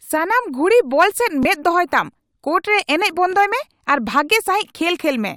ᱥᱟᱱᱟᱢ ᱜᱷᱩᱲᱤ ᱵᱚᱞ ᱥᱮᱡ ᱢᱮᱫ ᱫᱚᱦᱚᱭᱛᱟᱢ ! ᱠᱳᱨᱴ ᱨᱮ ᱮᱱᱮᱡ ᱵᱚᱱᱫᱚᱭ ᱢᱮ ᱟᱨ ᱵᱷᱟᱜᱮ ᱥᱟᱹᱦᱤᱡ ᱠᱷᱮᱞ ᱠᱷᱮᱞᱢᱮ